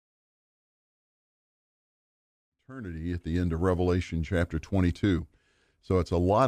starting today and culminating with eternity at the end of Revelation chapter 22. So it's a lot